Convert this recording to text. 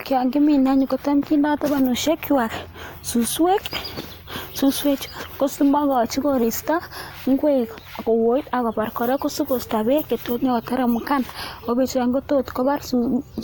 yon cham kemine anyun kindoi tabanushek kwai suswek, suswechu ko simaikochi koristo ingwek koet ako mabar, kora asikoisto beek che tuun koteremkan ako cho tot kobaar